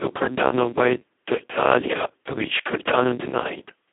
to Cardano by Tartaglia, which Cardano denied.